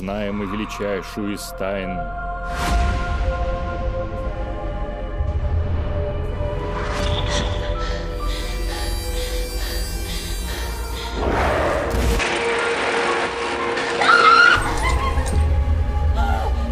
допознаем и величайшую из тайн.